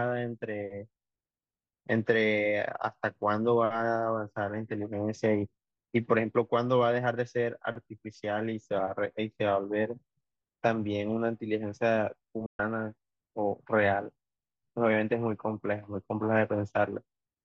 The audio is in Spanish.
entre entre hasta cuándo va a avanzar la inteligencia y, y, por ejemplo, cuándo va a dejar de ser artificial y se va a, re- y se va a volver también una inteligencia humana o real. Obviamente es muy complejo, muy complejo de pensarlo.